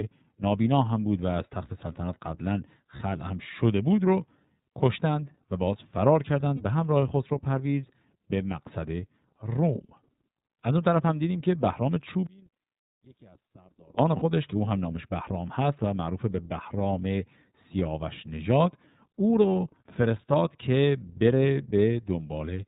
نابینا هم بود و از تخت سلطنت قبلا خل هم شده بود رو کشتند و باز فرار کردند به همراه خسرو پرویز به مقصد روم از اون طرف هم دیدیم که بهرام چوبین یکی از سرداران خودش که او هم نامش بهرام هست و معروف به بهرام سیاوش نژاد او رو فرستاد که بره به دنبال